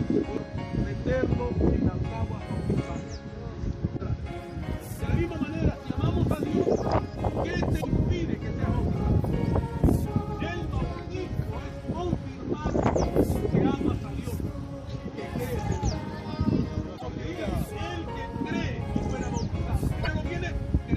Por meterlo en las aguas De la misma manera.